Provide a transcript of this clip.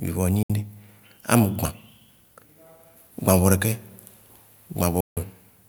wivɔ nyi ɖe, ame gba, gbavɔ ɖeke, gbavɔve,